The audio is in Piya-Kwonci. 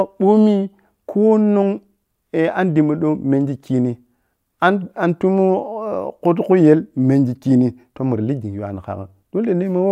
ɓomi konong eh a’n dimmi do mengi kini a’n-a’n tummu khutikhuyel men kini toh munliding yuwani kha yagai dolei ma wah